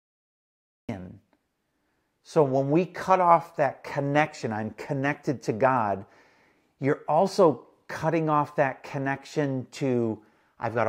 within. So when we cut off that connection, I'm connected to God, you're also cutting off that connection to I've got